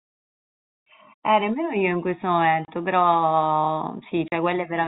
eh, nemmeno io in questo momento, però sì, cioè quello è